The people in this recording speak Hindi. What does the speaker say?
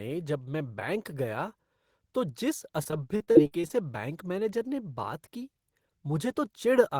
जब में बैंक गया तो जिस असभ्य तरीके से बैंक मैनेजर ने बात की, मुझे तो चिढ़ आ